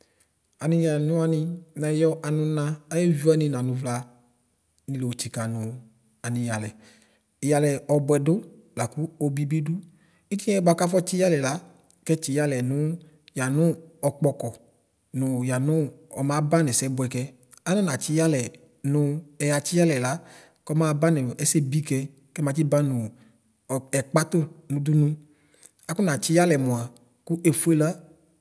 Anʋnye lanʋ wanɩ nayɔ anʋna ayevi ʋranɩ nanʋvlanɩ lotsika anʋ aniyalɛ ɩyalɛ ɔbʋɛ dʋ lakʋ obɩbɩ dʋ itiɛ bʋakʋ afɔtsi ɩyalɛ la kɛtsi ɩyalɛ nʋ yanʋ ɔkpɔkɔ nʋ yanʋ ɔmaba nʋ ɛsɛbʋɛ kɛ ananatsɩ ɩyalɛ nʋ ayatsɩ ɩyalɛ la kɔmaba nʋ ɛsɛbɩ kɛ kɛmatsɩ banʋ ɔɛkpatʋ nʋdʋnʋ akɔnatsɩ ɩyalɛ mʋa kʋ efve la